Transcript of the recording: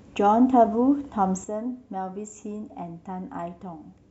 John Turnbull Thomson Mavis Hee and Tan I Tong